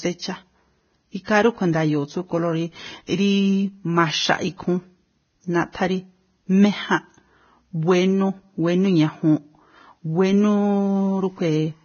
koséchá. Ikhaa rúꞌkhui̱ nda̱yo̱o̱ tsú kolór rííí maxaꞌ ikhúún, naꞌthá rí méjánꞌ, buénú, buénú i̱ñajuunꞌ, buenuu rúꞌkhui̱